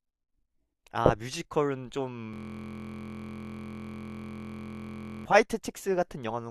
아, 뮤지컬은 좀 화이트 칙스 같은 영화는